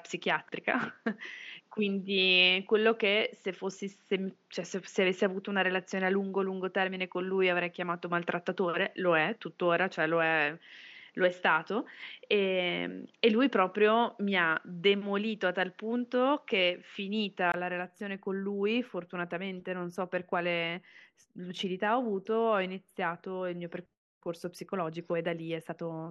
psichiatrica. Quindi quello che se fossi, se, cioè, se- se avessi avuto una relazione a lungo, lungo termine con lui avrei chiamato maltrattatore, lo è tuttora, cioè lo è, lo è stato. E, e lui proprio mi ha demolito a tal punto che finita la relazione con lui, fortunatamente non so per quale s- lucidità ho avuto, ho iniziato il mio percorso psicologico e da lì è stato